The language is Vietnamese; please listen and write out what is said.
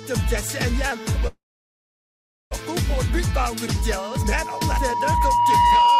trời chả xe nhanh Bỏ cứu một biết bao người chờ Nát ông là thế đó không chịu thở Mọi